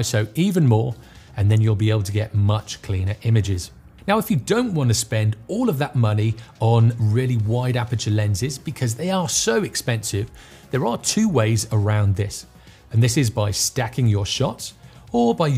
ISO even more and then you'll be able to get much cleaner images. Now, if you don't want to spend all of that money on really wide aperture lenses because they are so expensive, there are two ways around this. And this is by stacking your shots or by